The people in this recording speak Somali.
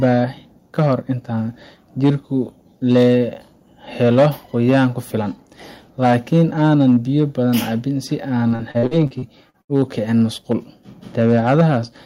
cabaa kahor jirta helo qoyan kufilan lakin anan biyo badhasn cabin sii anan habenki ukicin masqul, dabecadahas